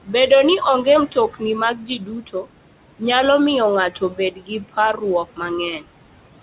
Bedo ni onge mtokni mag ji duto, nyalo miyo ng'ato obed gi parruok mang'eny.